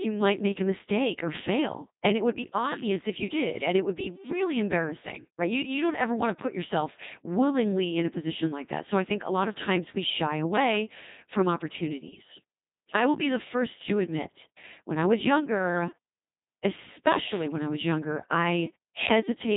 you might make a mistake or fail. And it would be obvious if you did, and it would be really embarrassing, right? You, you don't ever want to put yourself willingly in a position like that. So I think a lot of times we shy away from opportunities. I will be the first to admit when I was younger, especially when I was younger, I hesitated